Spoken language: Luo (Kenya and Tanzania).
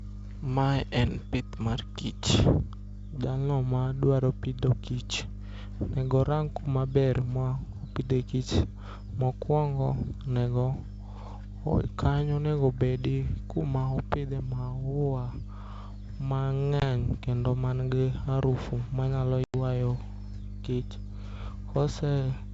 Mae en pith mar kich, jalno ma dwaro pidho kich, onego orang kuma ber ma opidhe kich. Mokwongo onego, kanyo onego bed kuma opidhe maua mang'eny kendo man gi arufu manyalo ywayo kich. Kose